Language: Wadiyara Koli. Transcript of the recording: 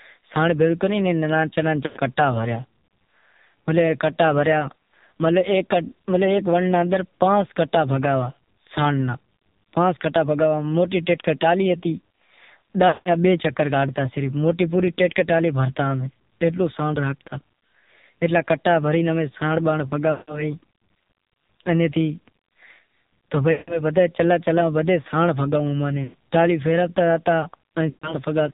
سانڑ بھیڑو کریو اینا نانچا نانچا کنٹا بھریا مطلب ایک ونڑ نے اندر پانس کنٹا بھریا سانڑ را پانس کنٹا موٹی تیکٹر تالی ہتی موٹی ٹرالی بھرتا، سانڑ پھگاواں اینے تھی بدہاں سلاں ٹالی پھعراتا زاتا پھگاتا